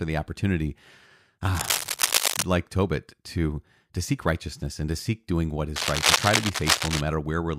for the opportunity, ah, like Tobit, to to seek righteousness and to seek doing what is right, to try to be faithful no matter where we're